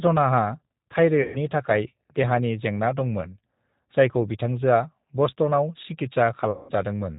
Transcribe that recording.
"साधनाहा थायराइडनि थाखाय देहानि जेंना दंमोन, जायखौ बिथांजोआ ब'स्टनाव सिकितसा खामाम जादोंमोन ।"